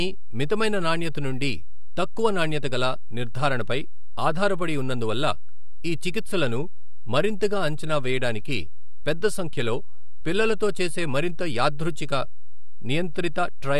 మితమైన నాణ్యత నుండి తక్కువ నాణ్యత గల నిర్ధారణపై ఆధారపడి ఉన్నందువల్ల ఈ చికిత్సలను మరింతగా అంచనా వేయడానికి పెద్ద సంఖ్యలో పిల్లలతో చేసే మరింత యాదృచ్ఛిక, నియంత్రిత